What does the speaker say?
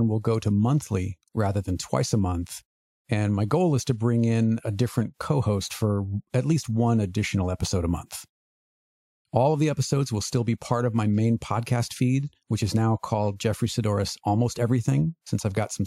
will go to monthly rather than twice a month, and my goal is to bring in a different co host for at least one additional episode a month. All of the episodes will still be part of my main podcast feed, which is now called Jeffrey Saddoris Almost Everything, since I've got some